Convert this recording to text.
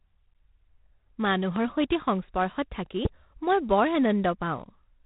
মানুহৰ সৈতে সংস্পৰ্শত থাকি মই বৰ আনন্দ পাওঁ।